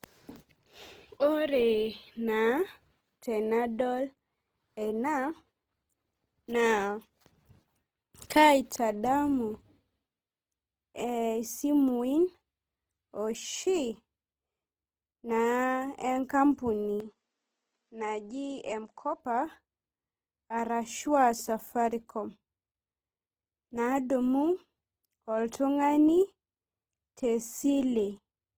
Ore naa tenadol ena naa kaitadamun ee isimui oshi naa enkampuni naji mkopa ashua safaricom nadumu oltungani tesile